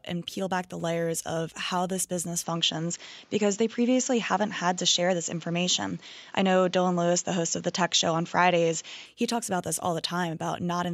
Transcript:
and peel back the layers of how this business functions because they previously haven't had to share this information i know dylan lewis the host of the tech show on fridays he talks about this all the time about not